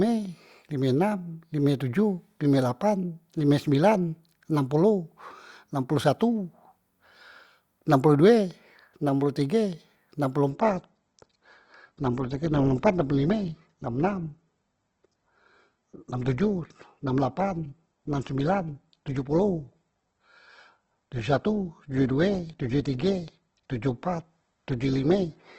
lime enam, lime tojoh, lime lapan, lime sembilan, enam poloh, nam poloh satu, nam poloh due, nam poloh tige, nam poloh empat, nam poloh tige nam poloh empat, nam poloh lime, nam enam, nam tojoh, nam lapan, nam sembilan, tojoh poloh, tojoh satu, tojoh due, tojoh tige, tojoh empat, tojoh lime.